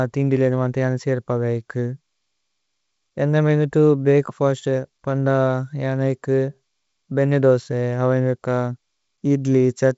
ഥിന്ദി ലേനുവന്ത യാന। സിഏര്പവയികു ഏന്ന മേനുത്തു ബ്രേഅക്ഫസ്ത് പന്ദ യാനൈകു। ബേന്നേ ദോസേ, അവൈനക, ഇദ്ലി,